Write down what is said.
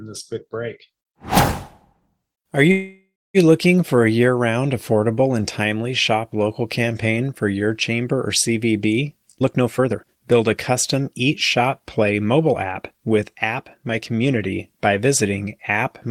this quick break. Are you looking for a year round, affordable, and timely shop local campaign for your chamber or CVB? Look no further. Build a custom Eat Shop Play mobile app with App My Community by visiting